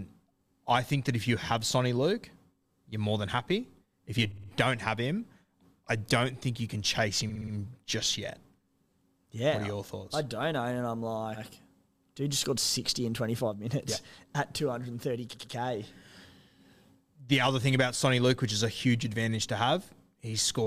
I think that if you have Sonny Luke, you're more than happy. If you don't have him, I don't think you can chase him just yet. Yeah. What are your thoughts? I don't own and I'm like, dude just scored 60 in 25 minutes yeah. at 230K. The other thing about Sonny Luke, which is a huge advantage to have, he scored